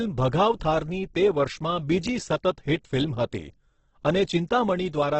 film ભગાવથારની તે વર્ષમાં બીજી સતત હિટ ફિલ્મ હતી અને ચિંતામણી દ્વારા